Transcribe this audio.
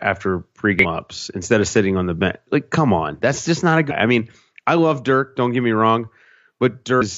after pregame warm-ups instead of sitting on the bench. Like, come on. That's just not a I mean, I love Dirk, don't get me wrong, but Dirk is